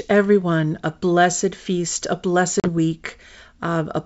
everyone a blessed feast, a blessed week, uh, a